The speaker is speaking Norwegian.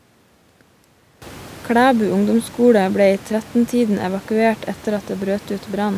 Klæbu ungdomsskole ble i 13-tiden evakuert etter at det brøt ut brann.